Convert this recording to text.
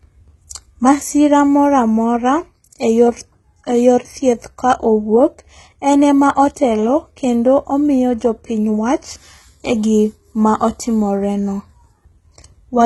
Masira mora mora e yor thieth ka owuok, en ema otelo kendo omiyo jopiny wach e gima otimoreno.